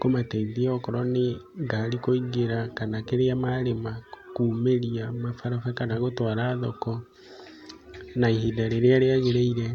kũmateithia okorwo nĩ ngari kũingĩra kana kĩrĩa marĩma kuumiria mabarabara kana gũtwara thoko, na ihinda rĩrĩa rĩagĩrĩire.